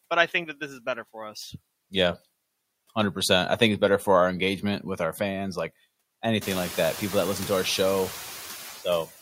but I think that this is better for us. Yeah. 100%. I think it's better for our engagement with our fans, like anything like that. People that listen to our show. So